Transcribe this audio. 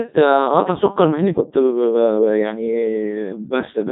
اقطع سكر مع اني كنت ب... ب... ب- يعني بس بستهلك